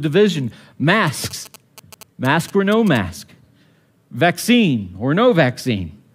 division masks, mask or no mask, vaccine or no vaccine,